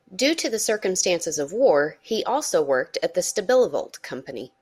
Due to the circumstances of war, he also worked at the Stabilovolt Company.